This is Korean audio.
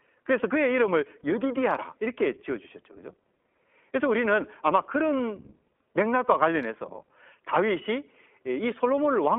그래서 그의 이름을 여디디아라 이렇게 지어 주셨죠. 그죠? 그래서 우리는 아마 그런 맥락과 관련해서 다윗이 이 솔로몬을 왕으로